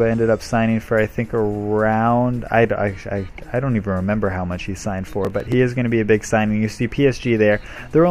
ended up signing for, I think, around. I, I, I don't even remember how much he signed for, but he is going to be a big signing. You see PSG there. They're